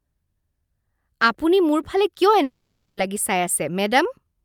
আপুনি মোৰ ফালে কিয় লাগি চাই আছে, মেডাম?